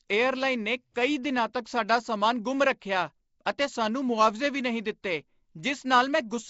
airline ਨੇ ਕਈ ਦਿਨਾਂ ਤੱਕ ਸਾਡਾ ਸਾਮਾਨ ਗੁੰਮ ਰੱਖਿਆ ਅਤੇ ਸਾਨੂੰ ਮੁਆਵਜ਼ੇ ਵੀ ਨਹੀਂ ਦਿੱਤੇ, ਜਿਸ ਨਾਲ ਮੈਂ ਗੁੱਸੇ